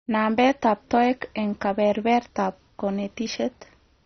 Nambetab toek eng kebebertaab konetishet